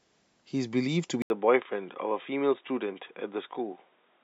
he is believed to be the boyfriend of A female student at the school